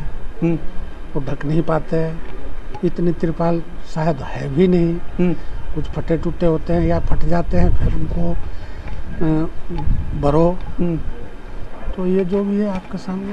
हैं वो ढक नहीं पाते इतने तिरपाल शायद है भी नहीं कुछ फटे टूटे होते हैं या फट जाते हैं फिर उनको भरो हम्म। हम्म। तो ये जो भी है आपके सामने